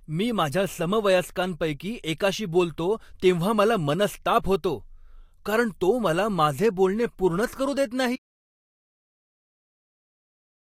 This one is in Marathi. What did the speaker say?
मी माझ्या समवयस्कांपैकी एकाशी बोलतो तेव्हा मला मनस्ताप होतो, कारण तो मला माझे बोलणे पूर्णच करू देत नाही बोलतो.